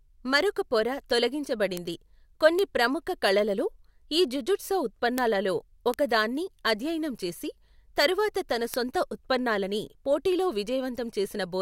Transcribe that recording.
మరొక పొర తొలగించబడింది, కొన్ని ప్రముఖ కళలలో, ఈ జుజుత్సు ఉత్పన్నాలలో ఒకదాన్ని అధ్యయనం చేసి, తరువాత తన సొంత ఉత్పన్నాల్లని పోటీలో విజయవంతం చేసిన